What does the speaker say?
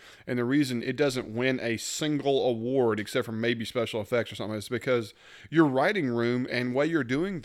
and the reason it doesn't win a single award except for maybe special effects or something is because your writing room and way you're doing